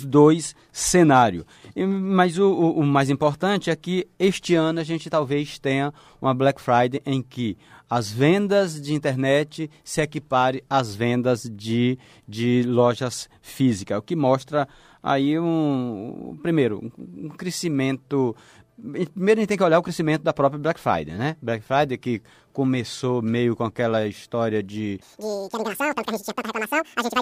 dois cenários. Mas o, o, o, mais importante é que este ano a gente talvez tenha uma Black Friday em que as vendas de internet se equipare às vendas de, de lojas físicas, o que mostra aí um, primeiro, um crescimento primeiro a gente tem que olhar o crescimento da própria Black Friday, né? Black Friday que começou meio com aquela história de, de que era enganação, tanto que a gente tinha tanta reclamação, a gente vai